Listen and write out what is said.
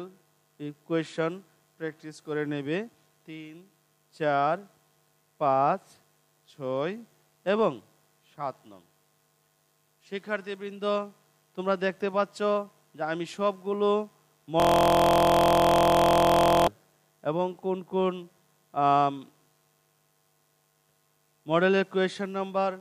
এই question practice করে নেবে তিন চার পাঁচ ছয় এবং সাত নং শিক্ষার্থীবৃন্দ তোমরা দেখতে পাচ্ছ যে আমি সবগুলো এবং কোন কোন মডেলের কোয়েশন নাম্বার